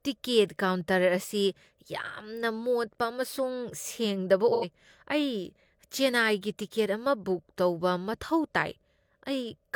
Ticket counter ꯑꯁꯤ ꯌꯥꯝꯅ ꯃꯣꯠꯄ ꯑꯃꯁꯨꯡ ꯁꯦꯡꯗꯕ ꯑꯣꯏ ꯫ ꯑꯩ ꯆꯦꯟꯅꯥꯏꯒꯤ ꯇꯤꯀꯦꯠ ꯑꯃ ꯕꯨꯛ ꯇꯧꯕ ꯃꯊꯧ ꯇꯥꯏ, ꯑꯩ